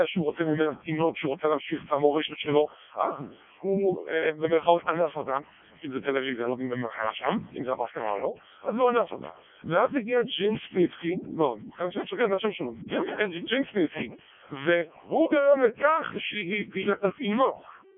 שהוא רוצה ממנה תינוק, כי הוא רצה להמשיך את המורשת שלו, אז הוא אה, במרכאות אנס אותה, כי זה טלוויזיה, לא יודעים במה קרה שם, אם זה היה בהסכמה או לא, אז הוא אנס אותה. ואז הגיע ג'ין סניצקי, לא, כאן השם שלו, כן, זה השם שלו. כן, כן, כן, ג'ין, ג'ין סניצקי. כן, כן. והוא גרם לכך שהיא הפילה את התינוק.